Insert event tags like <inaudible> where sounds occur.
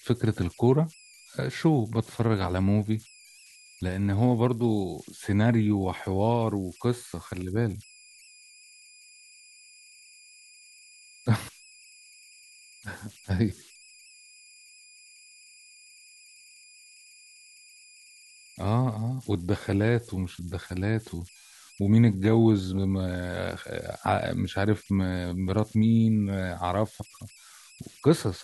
فكرة الكورة آه، شو بتفرج على موفي لأن هو برضو سيناريو وحوار وقصة خلي بالك <laughs> اه اه والدخلات ومش الدخلات و... ومين اتجوز م... ع- مش عارف م... مرات مين آه، عرفها قصص